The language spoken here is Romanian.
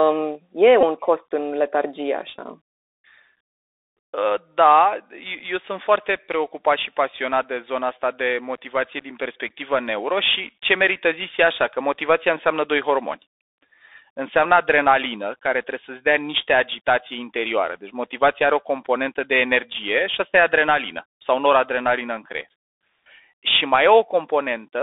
Um, e un cost în letargie, așa. Uh, da, eu sunt foarte preocupat și pasionat de zona asta de motivație din perspectivă neuro și ce merită zis e așa, că motivația înseamnă doi hormoni înseamnă adrenalină, care trebuie să-ți dea niște agitație interioară. Deci motivația are o componentă de energie și asta e adrenalină sau noradrenalină în creier. Și mai e o componentă